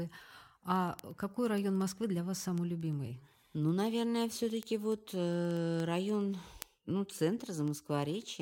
А какой район Москвы для вас самый любимый? Ну, наверное, все-таки вот э, район, ну, центр Замоскворечья.